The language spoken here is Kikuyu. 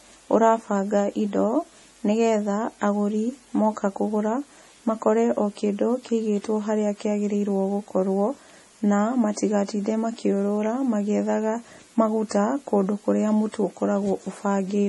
ũrabanga indo nĩ getha agũri moka kũgũra makore kĩndũ kĩigĩtwo harĩa kĩagĩrĩire gũkorwo na matigatinde makĩũrũra magĩethaga maguta kũndũ kũrĩa mũtu ũkoragwo ũbangĩtwo.